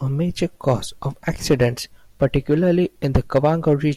a major cause of accidents, particularly in the Kavango